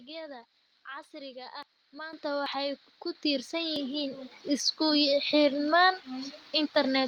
adegyada casriga Maanta waxay ku tiirsanyihiin isku xirman internet